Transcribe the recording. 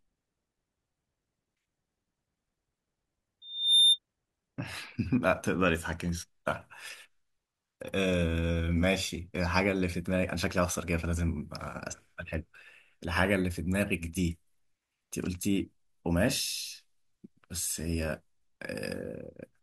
لا تقدري تتحكمي في صوتها. أه ماشي الحاجة اللي في دماغك أنا شكلي هخسر كده فلازم آه، أسأل حلو الحاجة اللي في دماغك دي أنت قلتي قماش بس هي أه